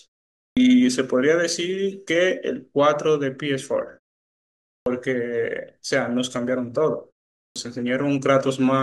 y se podría decir que el 4 de PS4, porque, o sea, nos cambiaron todo. Nos enseñaron un Kratos más